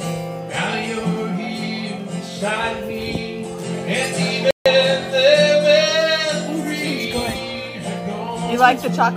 beside me, and even the memories You like the chocolate